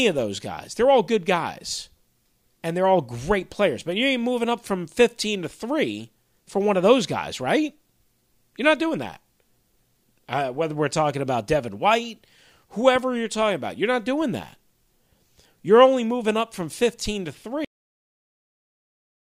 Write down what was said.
of those guys. They're all good guys and they're all great players, but you ain't moving up from 15 to three for one of those guys, right? You're not doing that. Uh, whether we're talking about Devin White, whoever you're talking about, you're not doing that you're only moving up from 15 to 3